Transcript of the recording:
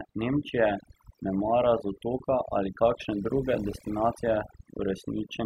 Nemčije, nemara z Otoka ali kakšne druge destinacije uresničenih